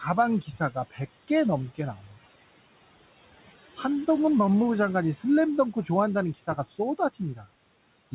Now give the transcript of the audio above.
가방 기사가 100개 넘게 나옵니다. 한동훈 법무부 장관이 슬램덩크 좋아한다는 기사가 쏟아집니다.